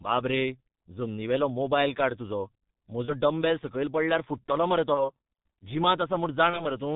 बाब रे, जमनीवेलो मोबायल काड तुजो, म्हजो डंबेल सकयल पडल्यार फुट्टलो मरे तो. जिमांत आसा म्हूण जाणा मरे तूं?